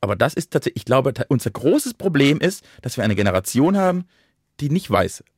Aber das ist tatsächlich, ich glaube, unser großes Problem ist, dass wir eine Generation haben, die nicht weiß,